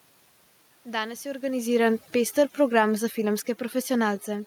Danes je organiziran pester program za filmske profesionalce.